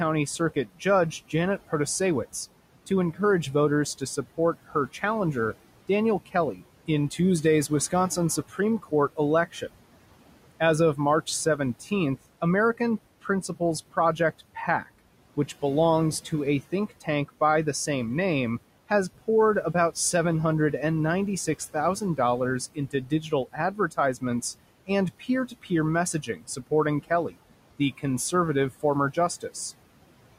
County Circuit Judge Janet Protasiewicz to encourage voters to support her challenger, Daniel Kelly, in Tuesday's Wisconsin Supreme Court election. As of March 17th, American Principles Project PAC, which belongs to a think tank by the same name, has poured about $796,000 into digital advertisements and peer to peer messaging supporting Kelly, the conservative former justice.